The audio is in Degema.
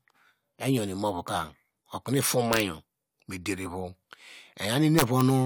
eyan imovoku okonu itomayo meder ivo eyan ino evon no